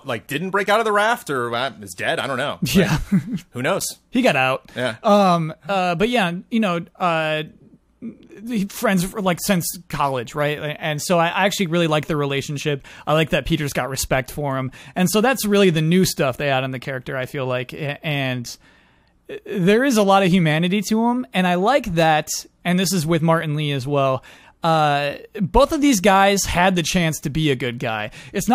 like didn't break out of the raft or uh, is dead I don't know like, yeah who knows he got out yeah um uh but yeah you know uh friends for, like since college right and so i actually really like the relationship i like that peter's got respect for him and so that's really the new stuff they add in the character i feel like and uh, there is a lot of humanity to him and i like that and this is with martin li as well uh, both of these guys had the chance to be a good guy it's not